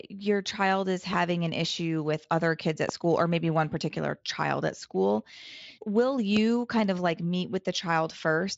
your child is having an issue with other kids at school, or maybe one particular child at school. Will you kind of like meet with the child first